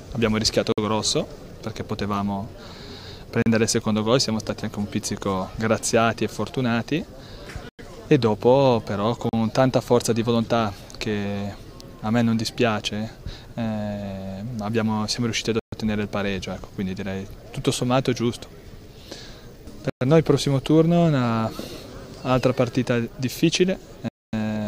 abbiamo rischiato grosso perché potevamo prendere il secondo gol siamo stati anche un pizzico graziati e fortunati e dopo però con tanta forza di volontà che a me non dispiace eh, abbiamo, siamo riusciti ad ottenere il pareggio, ecco, quindi direi tutto sommato giusto. Per noi il prossimo turno è un'altra partita difficile eh,